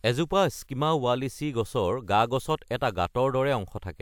এজোপা Schima wallichii গছৰ গা-গছত এটা গাঁতৰ দৰে অংশ